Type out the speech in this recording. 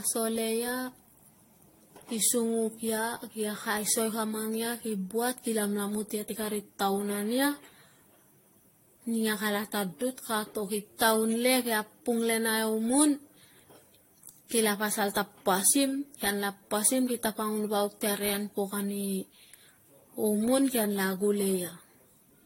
so le ia, ki sunguk ia, ki aisoi kama nia, ki buat, ki lamlamut ia si kari taun ania, nia kala tadut, ka to. Ki taun le, ki apung le na imun, kila pasal ta pasim. Kianla pasim, ki tapangun vauk ti kari an pok ani imun, kianla gule ia,